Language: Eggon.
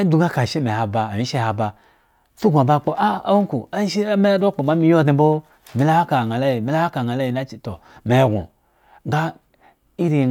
dzu nga me ka ashe, me he aba awyenshe he aba suknu ba akpo ishi uncle ishi a do kpo mbo ame yi odŋe mbo, me la haka? Ŋha la a, me la haka? Ŋha la a na che toh me gŋo, nga irii